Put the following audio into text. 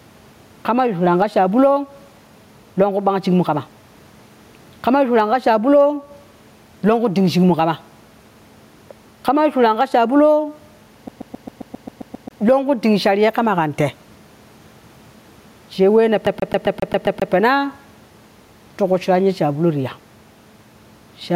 kama yu shuran ka shabulo, longku bang shigmu kama, kama yu shuran ka shabulo longku ding shigmu kama, kama yu shuran ka shabulo longku ding shar ye kama kan te wee ne peena tiku shuran ye shabulotiya,